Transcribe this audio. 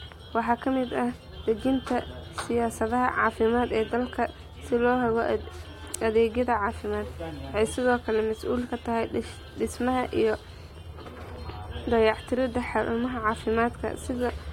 waxa kamid ahh dejinta siyasadhaha cafimad ee dalka si lohelo adhegyadha cafimad, waxey sidhokale masul katahay dismaha iyo dayactirada harumaha cafimadka sidha